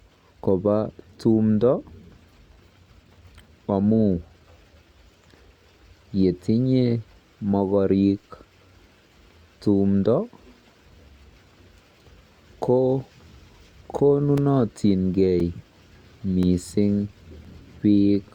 koba tumdo amu yetinye mogorik tumdo ko konunotinkei mising biik